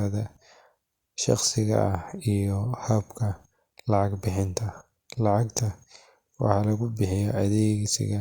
shaqsiga ah iyo habka lacag bixinta, lacagta waxaa lugu bixiya adeegsiga